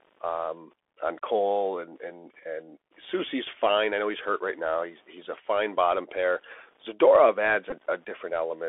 um, on Cole and and and Soucy's fine. I know he's hurt right now. He's he's a fine bottom pair. Zadorov adds a, a different element.